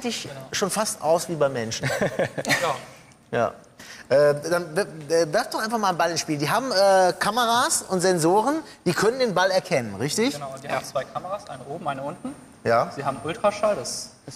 genau. schon fast aus wie bei Menschen. ja. ja. Äh, dann werft doch einfach mal einen Ball ins Spiel. Die haben äh, Kameras und Sensoren, die können den Ball erkennen, richtig? Genau, die ja. haben zwei Kameras, eine oben, eine unten. Ja. Sie haben Ultraschall, das ist